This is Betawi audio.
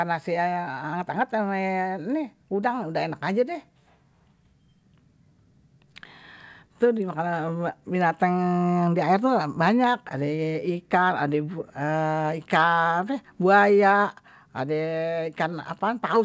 nasi anget-anget, ini udang udah enak aja deh. Tu dimakan, binatang diaer banyak ada ikan, ape buaya ade ikan apaan paus